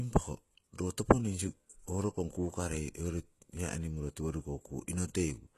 Impako ro toponing su ho rokong kukarei hoyori enimoro tiworiko kuu inoteiku